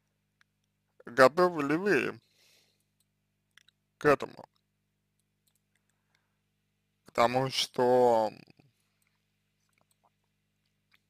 готовы ли вы к этому. к тому, что